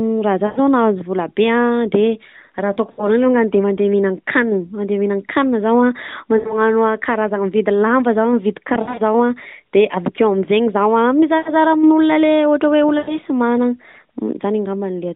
Raha zah zao nahazo vola be a de raha ataoko voalohany longany de mandeha mihinankanina mandeha mihinankanina zaho a mandeha magnano karazana mividy lamba zaho mividy kiraro zaho de avakeo amizegny zaho mizarazara amin'ny olona le ohatra hoe olona sy magnana zany angamba le